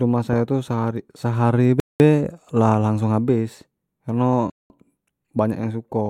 rumah sayo tu se- sehari be lah lah langsung habis, kareno banyak yang suko